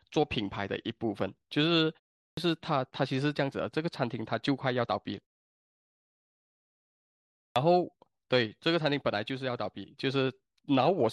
做品牌的一部分，就是是它它其实是这样子的，这个餐厅它就快要倒闭了。然后对这个餐厅本来就是要倒闭，就是然后我